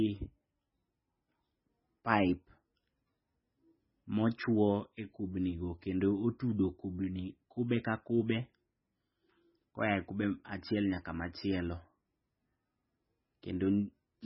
pipe mochuo e kubni go kendo otudo kubni kube ka kube koaye kube achiel nyaka machielo, kendo